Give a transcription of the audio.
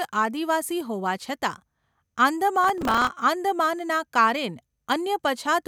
આદિવાસી હોવા છતાં, આંદામાનમાં આંદામાનના કારેન અન્ય પછાત